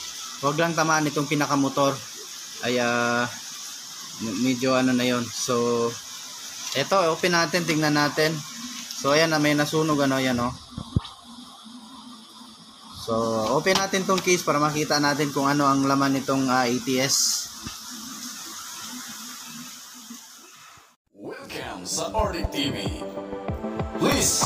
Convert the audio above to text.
Wag lang tamaan itong pinakamotor. Ay uh, medyo ano na yon so eto open natin tingnan natin so ayan ah, may nasunog ano yan oh so open natin tong case para makita natin kung ano ang laman nitong uh, ah, ATS Welcome sa Arctic TV Please